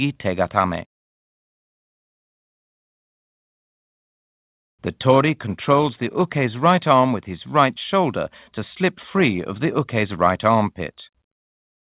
tegatame. The tori controls the uke's right arm with his right shoulder to slip free of the uke's right armpit.